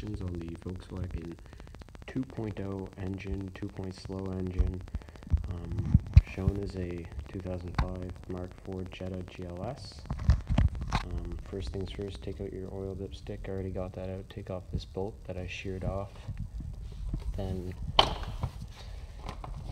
on the Volkswagen 2.0 engine, 2-point slow engine, um, shown as a 2005 Mark IV Jetta GLS. Um, first things first, take out your oil dipstick, I already got that out, take off this bolt that I sheared off, then